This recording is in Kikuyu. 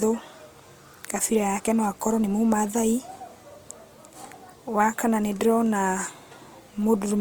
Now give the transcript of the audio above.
kabira yake no akorwo nĩ Mũmaathai. Wakana nĩndĩrona mũndũrũme